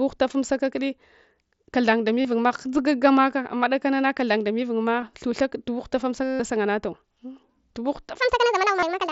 hurafumsaka kudi kathan damevuny ma ghutsukuka maka amma dakanana kgthan damevungma thu thaks dubu hutafumsaka desunganato dubu hutafumsakana zamancyunma